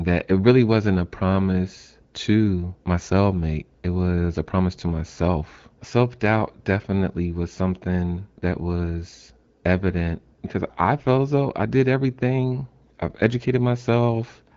that it really wasn't a promise to my cellmate, it was a promise to myself. Self doubt definitely was something that was evident because I felt as though I did everything. I've educated myself.